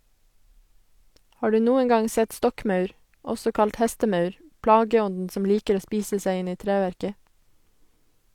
Har du noen gang sett stokkmaur, også kalt hestemaur, plageånden som liker å spise seg inn i treverket?